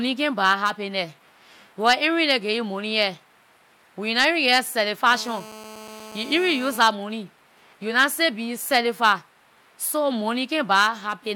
can't buy happiness, because even dem give you money here, when you nah geh satisfaction, you even use dah money, you will nah still be satisfy. So, money can't buy happiness.